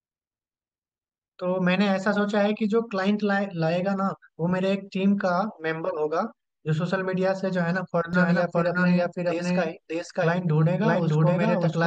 तो मैंने ऐसा सोचा है कि जो क्लाइंट लाए, लाएगा ना वो मेरे एक टीम का मेंबर होगा जो सोशल मीडिया से जो है ना फॉरेनर या फिर अपने देश का ही क्लाइंट ढूंढेगा उसको मेरे तक